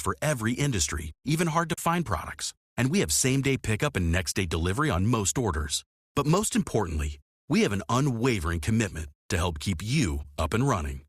for every industry, even hard to find products. And we have same day pickup and next day delivery on most orders. But most importantly, we have an unwavering commitment to help keep you up and running.